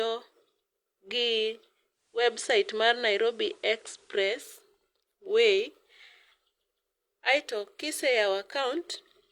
gi website mar nairobi express way. Aeto kiseyawo akaunt